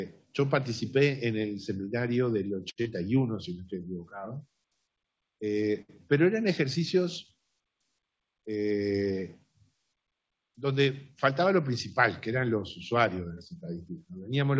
yo participé en el seminario del 81, si no estoy equivocado, eh, pero eran ejercicios eh, donde faltaba lo principal, que eran los usuarios de las estadísticas. Veníamos